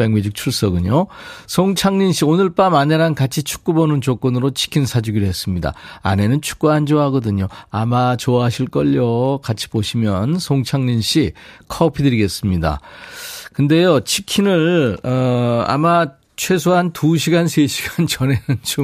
백뮤직 출석은요. 송창린 씨 오늘 밤 아내랑 같이 축구 보는 조건으로 치킨 사주기로 했습니다. 아내는 축구 안 좋아하거든요. 아마 좋아하실걸요. 같이 보시면 송창린 씨 커피 드리겠습니다. 근데요 치킨을 어, 아마 최소한 2시간, 3시간 전에는